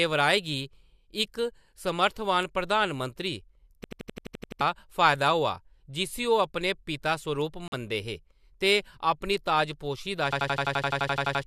देवराय गी इक समर्थवान प्रधान मंत्री शा फायदा होआ, जिस्सी ओह्‌‌ अपने पिता सरूप मनदे हे ते अपनी ताजपोशी दा